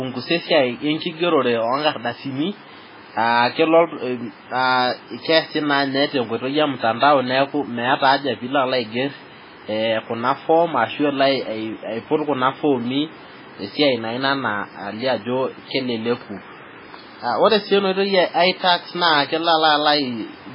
aipungusa esiai nijo enkigerore enkardasini, aa keasi naa ninye te nkoitoi emutandao, neaku meata aja piilo alo aiger kuna foom ashu alo aiput kuna foomi, esiai naa inia naa eilio ajo keleleku, ore sii ana oitoi e aitaks naa kelo alo aidumisha